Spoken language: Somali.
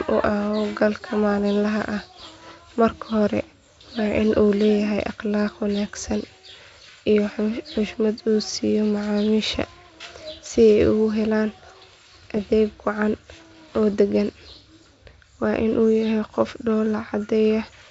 u ah howlgalka maalinlaha ah. Marka hore waa in uu leeyahay akhlaaq wanaagsan iyo xushmad uu siiyo macaamiisha si ay ugu helaan adeeg wacan oo deggan. Waa in uu yahay qof dhoolla caddeeya